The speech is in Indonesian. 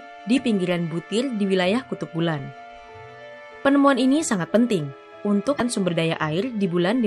di pinggiran butir di wilayah kutub bulan. Penemuan ini sangat penting untuk sumber daya air di bulan di